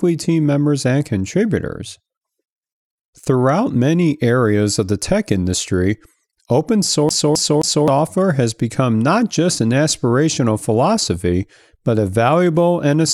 team members and contributors. Throughout many areas of the tech industry, Open source software has become not just an aspirational philosophy, but a valuable and